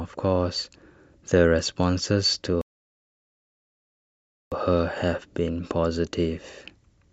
of course the responses to her have been positive